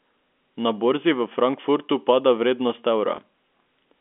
Na borzi v Frankfurtu pada vrednost evra.